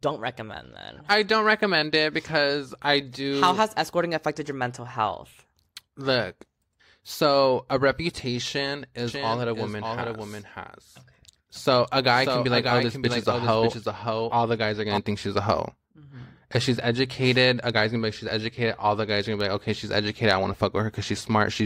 don't recommend then. I don't recommend it because I do. How has escorting affected your mental health? Look, so a reputation is all that a woman has. Okay. So a guy can be like, "Oh, this bitch is a hoe." All the guys are gonna think she's a hoe. Mm-hmm. If she's educated, a guy's gonna be like, she's educated. All the guys are gonna be like, okay, she's educated. I want to fuck with her because she's smart. She's